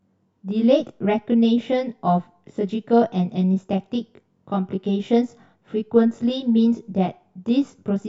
delayed recognition of surgical and anaesthetic complications frequently meant that these